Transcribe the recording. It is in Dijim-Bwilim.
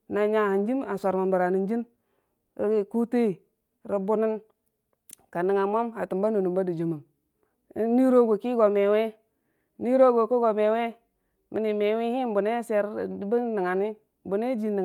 na nya hanjim a somən bə ra nən jin, bə raki kute rə bunun ka nəngnga mwan a təm ba nənnəm ba dijim məm, n'nuro a guki go mewe, n'nwire gu ki go mewe məmmi mewe hi, n'bu nai sweri də bə nəngnari kən jii